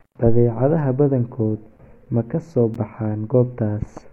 Badeecadaha badankood ma ka soo baxaan goobtaas.